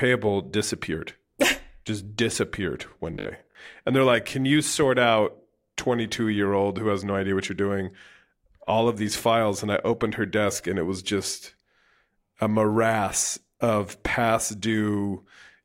payable disappeared, just disappeared one day. And they're like, Can you sort out 22 year old who has no idea what you're doing? All of these files. And I opened her desk, and it was just a morass of past due